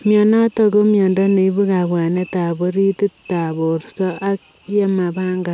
Mionitok ko miondoo neibuu kabwanet ap oriitit ap portoo ak yemaapanganak.